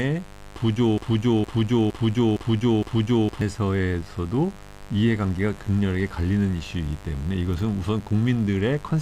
부조 안에서에서도 이해관계가 극렬하게 갈리는 이슈이기 때문에 이것은 우선 국민들의